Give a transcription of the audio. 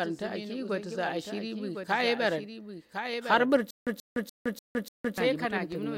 tu̱ zu̱mi nu̱ Qusonggi mɓarang tw aa ki gwatu̱ zaa ashiri mɓu kaye mɓarang khar mɓu̱rtu̱ kanaɗyi mɓa tang tu̱k munndi